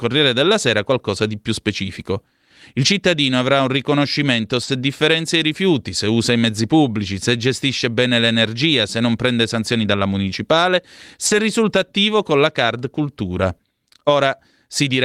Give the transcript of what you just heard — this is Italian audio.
Corriere della Sera qualcosa di più specifico. Il cittadino avrà un riconoscimento se differenzia i rifiuti, se usa i mezzi pubblici, se gestisce bene l'energia, se non prende sanzioni dalla municipale, se risulta attivo con la card cultura. Ora si dirà